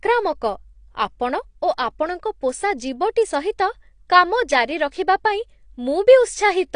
ସଂକ୍ରାମକ! ଆପଣ ଓ ଆପଣଙ୍କ ପୋଷା ଜୀବଟି ସହିତ କାମ ଜାରିରଖିବା ପାଇଁ ମୁଁ ବି ଉତ୍ସାହିତ!